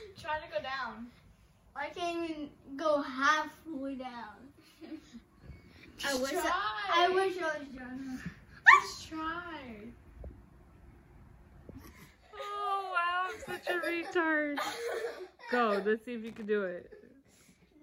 Try to go down. I can't even go halfway down. I wish I, I wish I was drunk. Let's try. such a retard. Go, let's see if you can do it.